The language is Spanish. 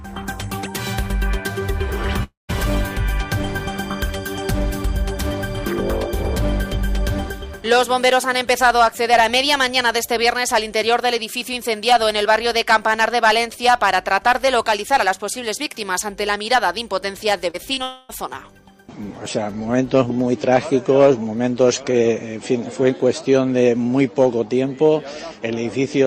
Los bomberos han empezado a acceder a media mañana de este viernes al interior del edificio incendiado en el barrio de Campanar de Valencia para tratar de localizar a las posibles víctimas ante la mirada de impotencia de vecinos zona o sea, momentos muy trágicos, momentos que, en fin, fue cuestión de muy poco tiempo. El edificio